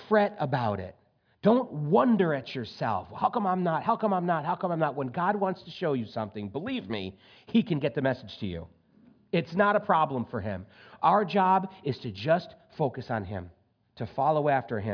fret about it. Don't wonder at yourself. How come I'm not? How come I'm not? How come I'm not? When God wants to show you something, believe me, He can get the message to you. It's not a problem for Him. Our job is to just focus on Him, to follow after